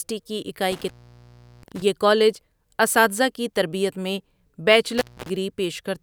کی اکائی یہ کالج اساتذہ کی تربیت میں بیچلر ڈگری پیش کرتا